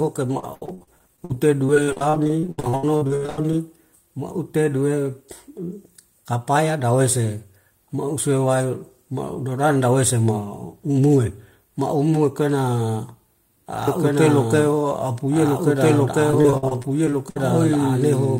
mao ute duwe lune, mahono duwe launi, maute duwe kapaya dawese use wail dodane dawese ma umue. Ma umue kena aautelo keho apuyelo keda daaneho oiy